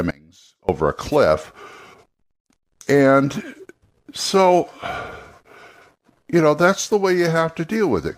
lemmings over a cliff. And so, you know, that's the way you have to deal with it.